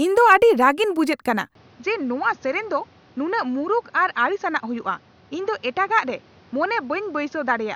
ᱤᱧ ᱫᱚ ᱟᱹᱰᱤ ᱨᱟᱹᱜᱤᱧ ᱵᱩᱡᱷᱮᱫ ᱠᱟᱱᱟ ᱡᱮ ᱱᱚᱣᱟ ᱥᱮᱨᱮᱧ ᱫᱚ ᱱᱩᱱᱟᱹᱜ ᱢᱩᱨᱩᱠ ᱟᱨ ᱟᱲᱤᱥᱟᱱᱟᱜ ᱦᱩᱭᱩᱜᱼᱟ ᱾ ᱤᱧ ᱫᱚ ᱮᱴᱟᱜᱟᱜ ᱨᱮ ᱢᱚᱱᱮ ᱵᱟᱹᱧ ᱵᱟᱹᱭᱥᱟᱹᱣ ᱫᱟᱲᱮᱭᱟᱜᱼᱟ